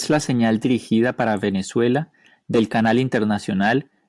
la señal dirigida para Venezuela del canal internacional